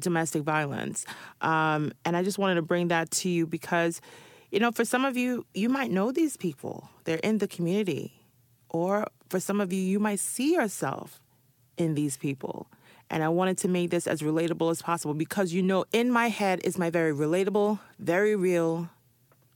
domestic violence. Um, and I just wanted to bring that to you because, you know, for some of you, you might know these people, they're in the community. Or for some of you, you might see yourself in these people. And I wanted to make this as relatable as possible because you know, in my head is my very relatable, very real